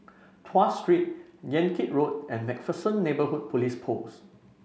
Tuas Street Yan Kit Road and MacPherson Neighbourhood Police Post